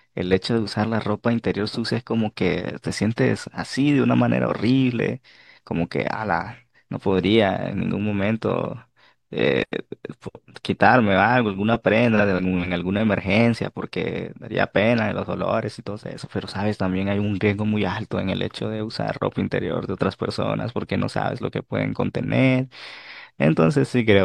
el hecho de usar la ropa interior sucia es como que te sientes así de una manera horrible, como que, ala, no podría en ningún momento eh, po- quitarme algo, alguna prenda de algún- en alguna emergencia, porque daría pena de los dolores y todo eso. Pero, ¿sabes? También hay un riesgo muy alto en el hecho de usar ropa interior de otras personas, porque no sabes lo que pueden contener. Entonces sí creo